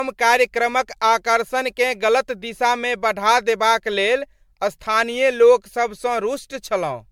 कार्यक्रमक आकर्षणकेँ गलत दिशामे बढ़ा देबाक लेल स्थानीय लोकसभसँ रुष्ट छलहुँ।